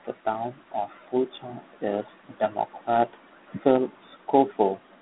the town of Fulton is Democrat Phil Skowfoe.